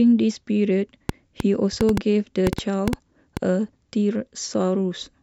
this period he also gave the child a thesaurus